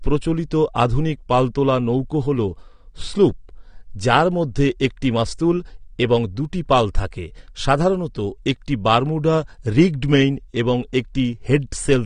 প্রচলিত আধুনিক পালতোলা নৌকা হল স্লুপ, যার মধ্যে একটি মাস্তুল এবং দুটি পাল থাকে, সাধারণত একটি বারমুডা রিগ্ড মেইন এবং একটি হেডসেল